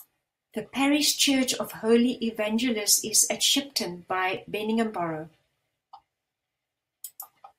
The parish church of Holy Evangelists is at Shipton by Beningbrough.